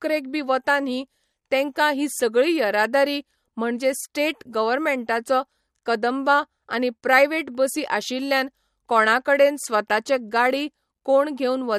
नोकरेक बी वता न्ही तेंका ही सगळी येरादारी म्हणजे स्टेट गॉवर्मेंटाचो कदंबा आनी प्रायवेट बसी आशिल्ल्यान कोणा कडेन स्वताचे गाडी कोण घेवन